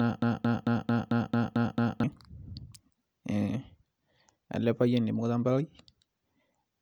ale payian eibunguta mpalai